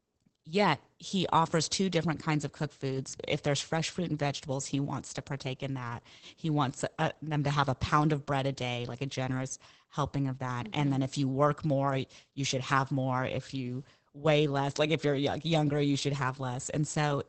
Yet he offers two different kinds of cooked foods. If there's fresh fruit and vegetables, he wants to partake in that. He wants uh, them to have a pound of bread a day, like a generous helping of that. Mm-hmm. And then if you work more, you should have more. If you weigh less, like if you're younger, you should have less. And so